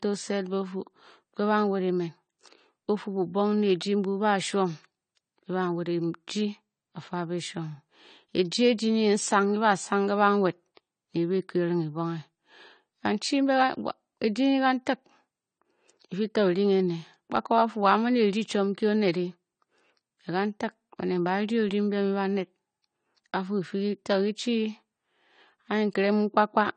o'r sel bel bet ofu keban wert een ofu chi bo boung le agy baswn le ban wu lege ba far manisom a ge ji ene ba sang le ban wel clunchi embe aji eh kan tep infector inrenge oner kan tep ba'nel amba de odong chom nke ba'nel bafu chom befi kachi inga yen chom pka pka